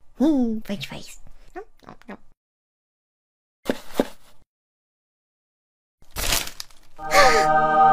Woo, french fries. it